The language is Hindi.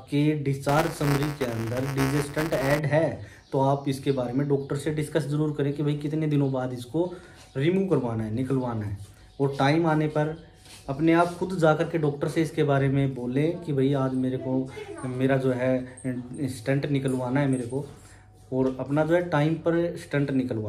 आपके डिस्चार्ज समरी के अंदर डिजेस्टेंट ऐड है तो आप इसके बारे में डॉक्टर से डिस्कस ज़रूर करें कि भाई कितने दिनों बाद इसको रिमूव करवाना है निकलवाना है और टाइम आने पर अपने आप खुद जा कर के डॉक्टर से इसके बारे में बोलें कि भाई आज मेरे को मेरा जो है स्टंट निकलवाना है मेरे को और अपना जो है टाइम पर स्टंट निकलवाएं